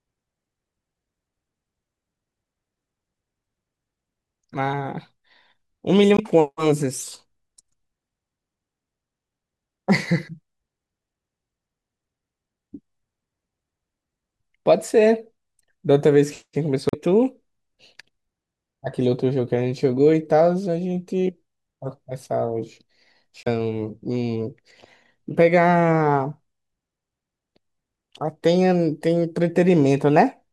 Ah, um milhão kwanzas. Pode ser. Da outra vez que quem começou tu. Aquele outro jogo que a gente jogou e tal, a gente vai começar hoje. Deixa então. Hum, pegar. Ah, tem, tem entretenimento, né?